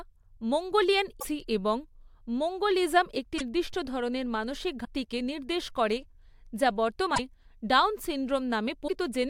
Mongolian এবং mongolism একটি নির্দিষ্ট ধরণের মানসিক ঘাটতিকে নির্দেশ করে, যা বর্তমানে ডাউন সিনড্রোম নামে পরিচিত